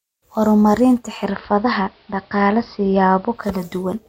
Horumarinta Xirfadaha Dhaqaale siyaabo kala duwan.